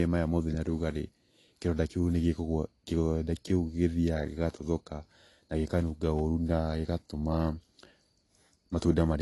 mena ũrugarĩ, kĩronda kĩu nĩgĩthiaga gĩgatuthũka na gĩkanunga ũũru na nĩgatũma matunda marĩa